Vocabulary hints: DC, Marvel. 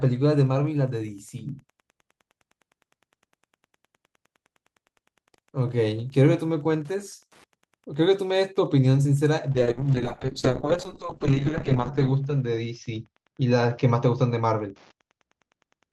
películas de Marvel y las de DC. Ok, quiero que tú me cuentes, creo que tú me des tu opinión sincera de, algún- de las, pe- o sea, ¿cuáles son tus películas que más te gustan de DC y las que más te gustan de Marvel?